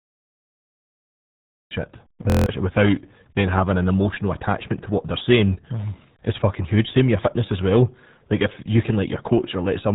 business shit, that's a bit of shit, without then having an emotional attachment to what they're saying, mm-hmm. is fucking huge. Same your fitness as well. Like if you can let your coach or let someone